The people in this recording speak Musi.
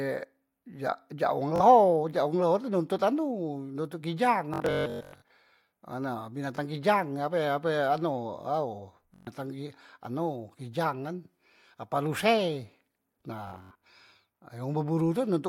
jak, jak wong ngleho, jak wong ngleho tu nuntut anu, nontot gijang ape anu binatang gijang ape ape anu ao binatang anu gijang kan ape ruse, nah yang beburu tu nutut